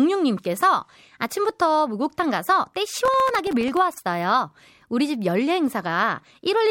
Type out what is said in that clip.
5966님께서 아침부터 목욕탕 가서 때 시원하게 밀고 왔어요. 우리 집 연례 행사가 1월